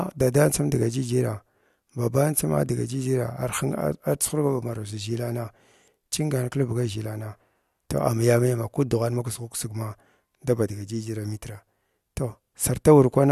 dadanina tsin dga jijara babanin tsin dga jijira arhin ar chuhurga ba maraw dʒhikna chingan kilbuga zhikna toh an ya miyama ko dughwa naaksghu ksgma daba dga jijira a mitra toh sarta wurkwa